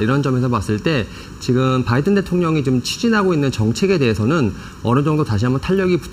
이런 점에서 봤을 때 지금 바이든 대통령이 좀 추진하고 있는 정책에 대해서는 어느 정도 다시 한번 탄력이 붙을